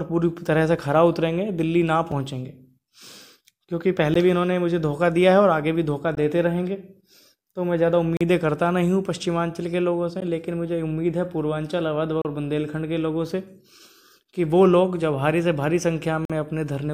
पूरी तरह से खरा उतरेंगे दिल्ली ना पहुँचेंगे क्योंकि पहले भी इन्होंने मुझे धोखा दिया है और आगे भी धोखा देते रहेंगे तो मैं ज़्यादा उम्मीदें करता नहीं हूँ पश्चिमांचल के लोगों से लेकिन मुझे उम्मीद है पूर्वांचल अवध और बुंदेलखंड के लोगों से कि वो लोग जब भारी से भारी संख्या में अपने धरने